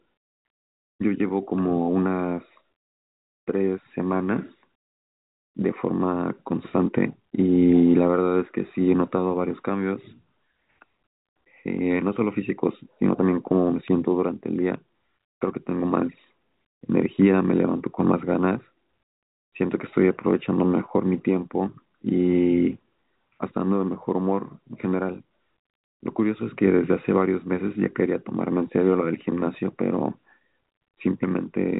Yo llevo como unas tres semanas de forma constante y la verdad es que sí he notado varios cambios. eh, no solo físicos, sino también cómo me siento durante el día. Creo que tengo más energía, me levanto con más ganas, siento que estoy aprovechando mejor mi tiempo y hasta ando de mejor humor en general. Lo curioso es que desde hace varios meses ya quería tomarme en serio lo del gimnasio, pero simplemente